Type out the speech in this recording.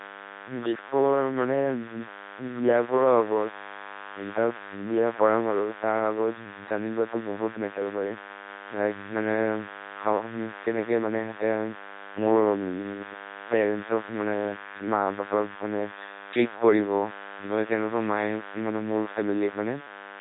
भेफोर् मने बिह कोर अगद्, ज बिह कोर मरो, त अगद् जनिल्र तो बहुत् मतेर् कोरे। लिके, मने केनके मने हत मोरे परेन्त्स् अक्, मने म बप मने त्रेअत् कोरि बो। दहि केनक मोरे फमिल्य् मने